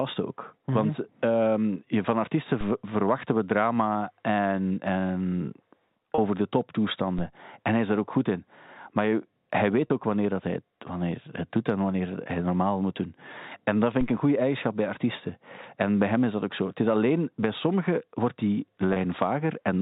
gepast ook. Mhm. Want ehm, je, van artiesten verwachten we drama en, en over de top toestanden. En hij is daar ook goed in. Maar je, hij weet ook wanneer, dat hij, wanneer het doet en wanneer hij normaal moet doen. En dat vind ik een goede eigenschap bij artiesten. En bij hem is dat ook zo. Het is alleen, bij sommigen wordt die lijn vager en